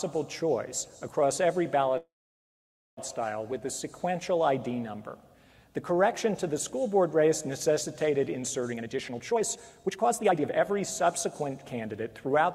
choice across every ballot style with a sequential ID number. The correction to the school board race necessitated inserting an additional choice, which caused the ID of every subsequent candidate throughout